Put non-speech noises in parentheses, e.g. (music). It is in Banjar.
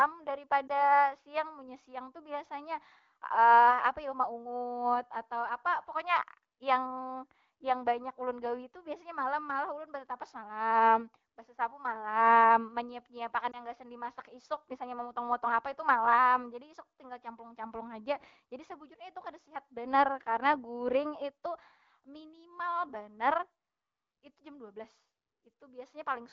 malam daripada siang. Munnya siang tu biasanya (hesitation) apa yu? Maungut atau apa pokonya yang yang banyak ulun gawi tu biasanya malam. Malah ulun batatapas malam, basasapu malam, manyiap- nyiap akan yang gasan dimasak isuk misalnya mamotong- motong apa itu malam. jadi isuk tinggal camplung- camplung haja. Jadi sabujurnya itu kada sihat banar, karena guring itu minimal banar itu jam dua belas. Itu biasanya paling